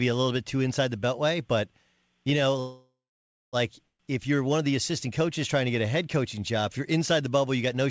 a little bit too inside the beltway, but you know, like if you're one of the assistant coaches trying to get a head coaching job, if you're inside the bubble, you got no